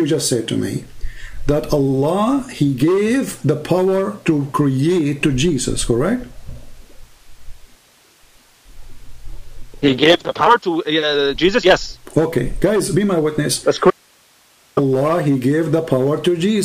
just say to me that Allah He gave the power to create to Jesus, correct? He gave the power to uh, Jesus. Yes. Okay, guys, be my witness. That's correct. Allah, He gave the power to